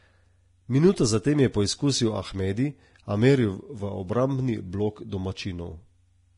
Minuto za tem je poizkusil Ahmedi, a meril v obrambni blok domačinov.